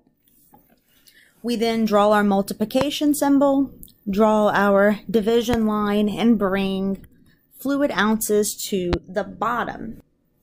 We then draw our multiplication symbol, draw our division line, and bring fluid ounces to the bottom.